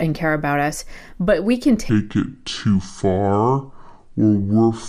and care about us, but we can take it too far where we're